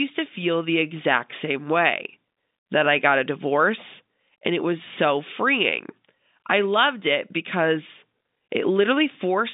used to feel the exact same way that I got a divorce, and it was so freeing. I loved it because it literally forced